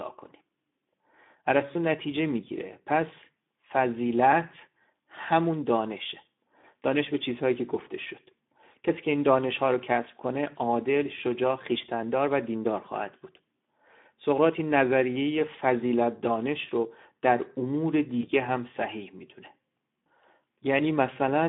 کنیم ارسطو نتیجه میگیره پس فضیلت همون دانشه دانش به چیزهایی که گفته شد کسی که این دانش ها رو کسب کنه عادل، شجاع، خیشتندار و دیندار خواهد بود سقراط این نظریه فضیلت دانش رو در امور دیگه هم صحیح میدونه یعنی مثلا